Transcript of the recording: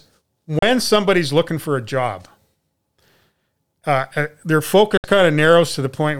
when somebody's looking for a job, uh, uh their focus kind of narrows to the point